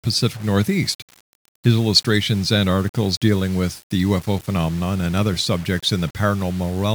Pacific Northeast. His illustrations and articles dealing with the UFO phenomenon and other subjects in the paranormal realm